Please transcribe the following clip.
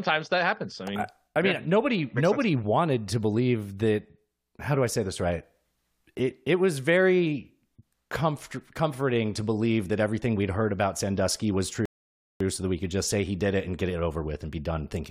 sometimes that happens. I mean I, I mean nobody nobody sense. wanted to believe that how do I say this right? It it was very comfort, comforting to believe that everything we'd heard about Sandusky was true, so that we could just say he did it and get it over with and be done thinking